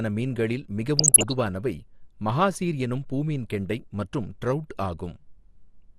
மீன்களில், மிகவும் பொதுவானவை மஹாசீர் எனும் பூமீன்கெண்டை மற்றும் ட்ரௌட் ஆகும்.